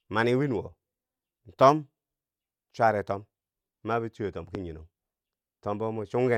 mani wiin woh in tom chware tom, ma bo choo tom kii nyinong, tombo mo chunghendi